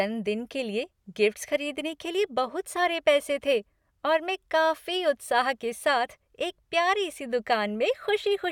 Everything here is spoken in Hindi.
जन्मदिन के लिए गिफ्ट्स खरीदने के लिए बहुत सारे पैसे थे और मैं काफी उत्साह के साथ एक प्यारी सी दुकान में खुशी